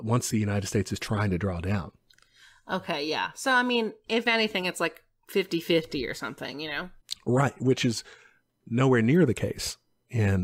once the United States is trying to draw down. Okay, yeah. So I mean, if anything, it's like 50-50 or something, you know? Right, which is nowhere near the case in